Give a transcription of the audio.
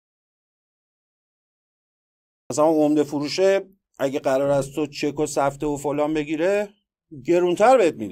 مقداری مثلا عمده فروشه اگه قرار از تو چک و سفته و فلان بگیره گرونتر بهت میده